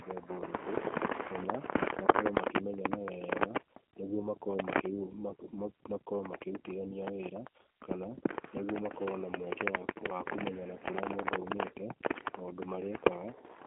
mũthemba ũrĩkũ, kana makorwo makĩmenyana wega nĩguo makorwo makĩrutithania wĩra kana nĩguo makorwo na mweke wa kũmenyana kũrĩa mũndũ aumĩte, maũndũ marĩa ekaga